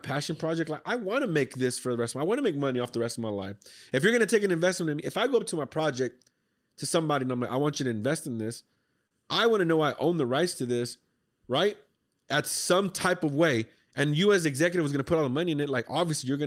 passion project, like I want to make this for the rest of my. I want to make money off the rest of my life. If you're gonna take an investment in me, if I go up to my project to somebody and I'm like, I want you to invest in this, I want to know I own the rights to this, right? At some type of way and you as executive was going to put all the money in it like obviously you're going